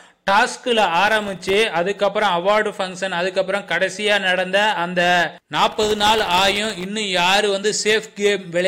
டாஸ்கில் ஆரம்பித்து அதுக்கப்புறம் அவார்டு ஃபங்க்ஷன் அதுக்கப்புறம் கடைசியாக நடந்த அந்த நாற்பது நாள் ஆயும் இன்னும் யார் வந்து சேஃப் கேம்